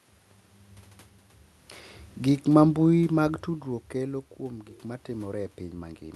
Gik ma mbui mag tudruok kelo kuom gik ma timore e piny mangima